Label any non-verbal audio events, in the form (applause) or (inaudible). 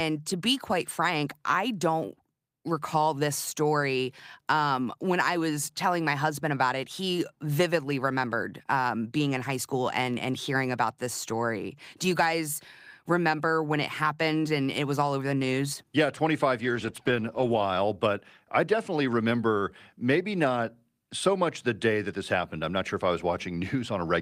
And to be quite frank, I don't recall this story. Um, when I was telling my husband about it, he vividly remembered um, being in high school and, and hearing about this story. Do you guys? remember when it happened and it was all over the news? Yeah, 25 years, it's been a while, but I definitely remember maybe not so much the day that this happened. I'm not sure if I was watching (laughs) news on a